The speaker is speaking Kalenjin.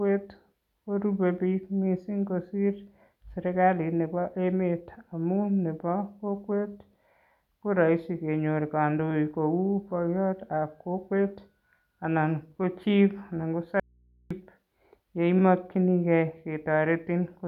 korupe biik mising kosir serikalit nepo emet amu nepo kokwet ko rahisi kenyor kandoik kou boiyotap kokwet anan ko chief anan ko yeimokchinikei ketoretin